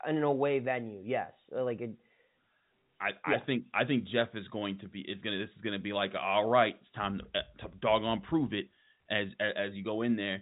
in an away venue. Yes, like a, I, yeah. I think I think Jeff is going to be is gonna this is gonna be like all right it's time to, eh, to doggone prove it as, as as you go in there